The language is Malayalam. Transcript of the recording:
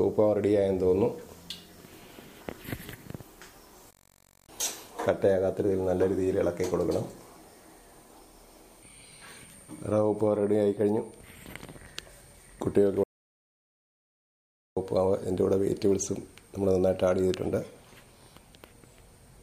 ഉപ്പം റെഡിയായെന്ന് തോന്നുന്നു കട്ടയാകാത്ത രീതിയിൽ നല്ല രീതിയിൽ ഇളക്കി കൊടുക്കണം റവ ഉപ്പം റെഡി ആയിക്കഴിഞ്ഞു കുട്ടികൾക്ക് ഉപ്പുമാവ് എൻ്റെ കൂടെ വെജിറ്റബിൾസും നമ്മൾ നന്നായിട്ട് ആഡ് ചെയ്തിട്ടുണ്ട്